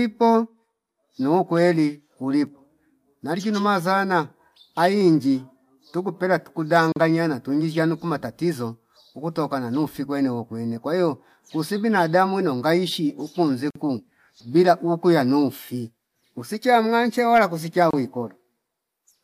ulipo nuu kweli ulip nalikinu mazana ainji tukupela tuku danganyana tukingi zshanu nuku matatizo uku toka nanu fi kwene okwene kwa hio usi binadamu wino ngaishi ukunze kuunku bila kuuku yanufi usicha mwanche wala kusicha wikoli